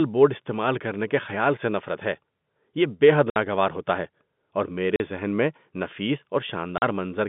Board استعمال کرنے کے خیال سے نفرت ہے۔ یہ بے حد ناگوار ہوتا ہے اور میرے ذہن میں نفیس اورشاندار منظر